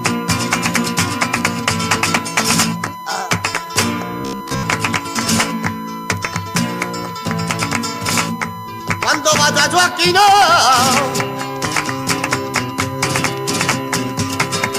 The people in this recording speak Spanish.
cuando yo aquí no.